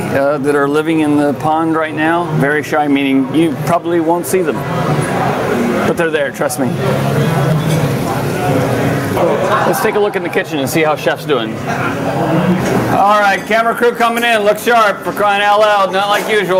uh, that are living in the pond right now. Very shy meaning you probably won't see them. But they're there, trust me. Let's take a look in the kitchen and see how Chef's doing. All right, camera crew coming in. Look sharp for crying out loud, not like usual.